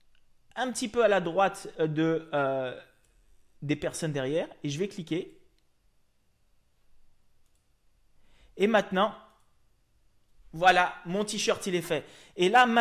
un petit peu à la droite euh, de, euh, des personnes derrière et je vais cliquer. Et maintenant, voilà, mon t-shirt il est fait. Et là